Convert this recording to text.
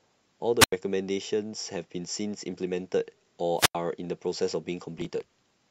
all the recommendations have been since implemented or are in the process of being completed